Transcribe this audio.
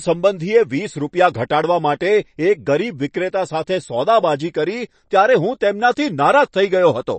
સંબંધીએ વીસ રૂપિયા ઘટાડવા માટે એક ગરીબ વિક્રેતા સાથે સોદાબાજી કરી ત્યારે હું તેમનાથી નારાજ થઈ ગયો હતો.